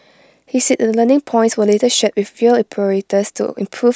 he said the learning points were later shared with rail operators to improve